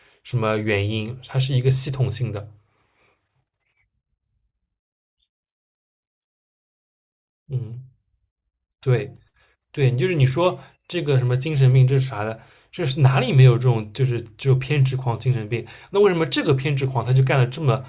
什么原因，它是一个系统性的。嗯，对对，你就是你说这个什么精神病，这是啥的？这是哪里没有这种就是只有偏执狂、精神病？那为什么这个偏执狂他就干了这么